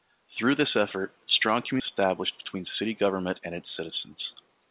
Through this effort, strong established between city government and its citizens.